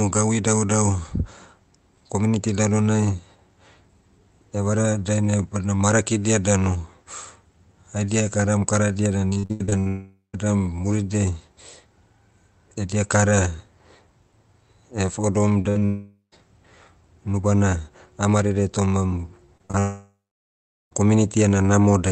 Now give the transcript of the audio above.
gau idauidau, community lalonai, evara dainai badina marakidia danu, haidia ekaram karadia dan idia dan ebadam muridiai, edia kara, folom dainai, unubana, amarere tomam, hanua community ena namo